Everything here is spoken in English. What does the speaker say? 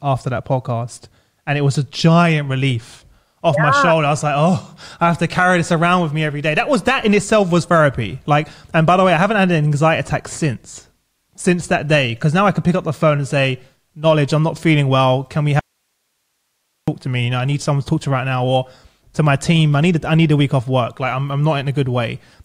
after that podcast. And it was a giant relief off yeah. my shoulder. I was like, oh, I have to carry this around with me every day. That was that in itself was therapy. Like, and by the way, I haven't had an anxiety attack since since that day because now I can pick up the phone and say, knowledge, I'm not feeling well. Can we have talk to me? You know, I need someone to talk to right now or to my team. I need a, I need a week off work. Like I'm I'm not in a good way.